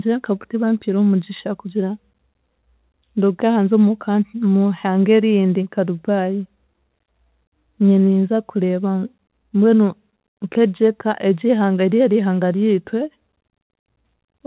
nka buti bampiire omugisha kugira ndugaaha nze omu country mu hanga erindi nka Dubai, naanye ninza kureeba mbwenu nk'egyeka egihanga eryeri ihanga ryitu,